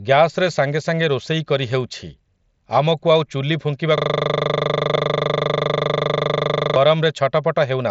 ଗ୍ୟାସ୍‌ରେ ସାଙ୍ଗେ ସାଙ୍ଗେ ରୋଷେଇ କରିହେଉଛି, ଆମକୁ ଆଉ ଚୁଲି ଫୁଙ୍କିବାକୁ ଗରମରେ ଛଟପଟ ହେଉନାହୁଁ